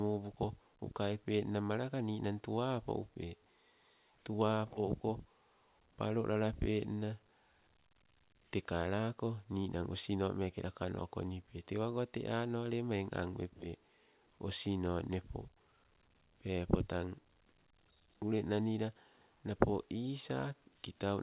mubako, uka epe nna malaka ninang tawa apo upe, tuwa apo uko, palolalapenna teke alako, osno meke lakano konipe. Tewago te ano lema eng aang wepe, osino nepo. Peepo tang, ule nanila napo isa kitau